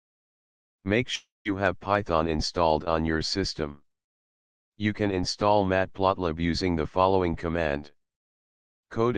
Make sure you have Python installed on your system. You can install matplotlib using the following command. Code